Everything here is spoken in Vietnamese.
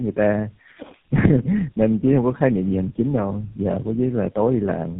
người ta nên Chí không có khái niệm gì hành chính đâu giờ của Chí là tối đi làm